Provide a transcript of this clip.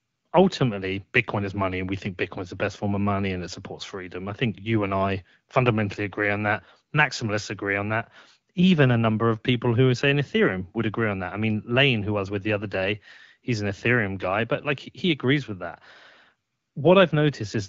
ultimately Bitcoin is money, and we think Bitcoin is the best form of money, and it supports freedom. I think you and I fundamentally agree on that. Maximalists agree on that. Even a number of people who are saying Ethereum would agree on that. I mean, Lane, who I was with the other day, he's an Ethereum guy, but like he agrees with that. What I've noticed is